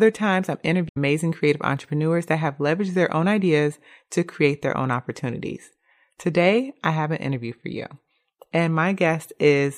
times, I'm interviewing amazing creative entrepreneurs that have leveraged their own ideas to create their own opportunities. Today, I have an interview for you and my guest is